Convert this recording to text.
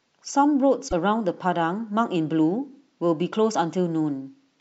some roads around the Padang marked in blue will be closed until noon